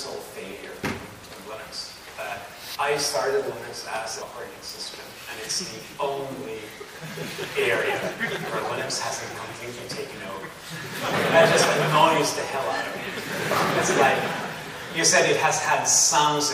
failure in Linux. Uh, I started Linux as operating system, and it's the only area where Linux hasn't completely taken over. That just annoys the hell out of me. It's like, you said it has had some